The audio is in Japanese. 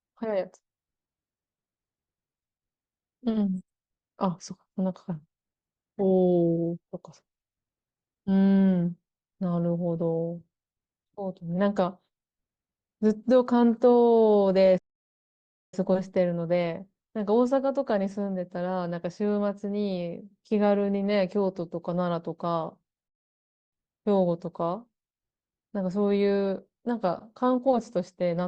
早いやつ。うん。あ、そっか。そんなかかる。おー。そっか。そっかうーん。なるほど。そうだね。なんか、ずっと関東で過ごしてるので、なんか大阪とかに住んでたら、なんか週末に気軽にね、京都とか奈良とか、兵庫とか、なんかそういう、なんか観光地としてな